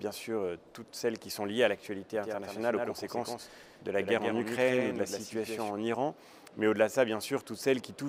bien sûr euh, toutes celles qui sont liées à l'actualité internationale, aux conséquences de la guerre en Ukraine ou de la situation en Iran, mais au-delà de ça, bien sûr, toutes celles qui